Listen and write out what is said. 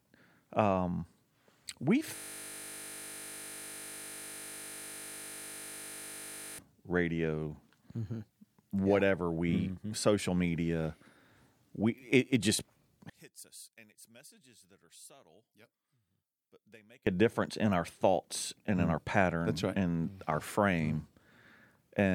um, we mm-hmm. radio, mm-hmm. whatever we mm-hmm. social media. We it, it just hits us, and it's messages that are subtle. Yep. Mm-hmm but they make a difference in our thoughts and in mm. our pattern That's right. and our frame.